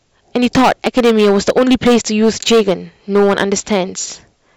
and you thought academia was the only place to use jargon no one understands